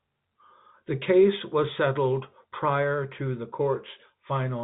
The case was settled prior to the court's final